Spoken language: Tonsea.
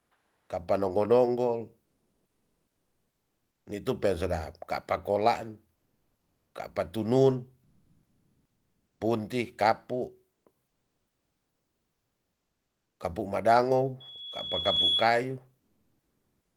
kapa nonggo nonggol nitu pe sedap kapa kolan kapa tunun punti kapu kapu madango kapa kapu kayu